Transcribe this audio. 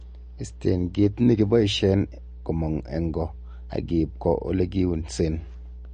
Isteen kit nekiboishen komong en goo ak iib kwo elekiunsen.